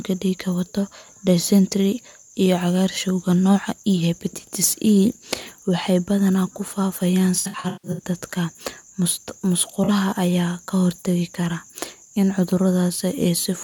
dhiigga wata dysentery Cagaarshowga nooca E Hepatitis E waxay badanaa ku faafaan saxarada dadka. Musqulaha ayaa ka hortaga in cudurradan ay si